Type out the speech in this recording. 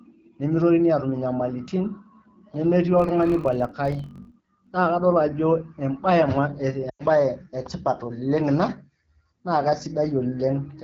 nemeitokini atum inyamalitin nemetii oltungani oiba olikae na kadolita ajo embae eb maa embae etipat oleng ina na kesidai oleng